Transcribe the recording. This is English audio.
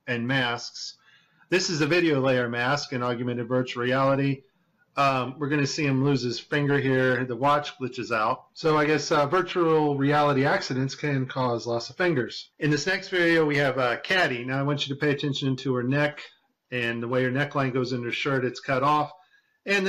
and masks. This is a video layer mask in augmented virtual reality um, we're going to see him lose his finger here. The watch glitches out. So I guess uh, virtual reality accidents can cause loss of fingers. In this next video, we have uh, Caddy. Now I want you to pay attention to her neck and the way her neckline goes in her shirt. It's cut off. And